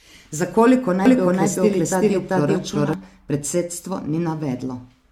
Za koliko naj bi oklestili ta del proračuna, predsedstvo ni navedlo.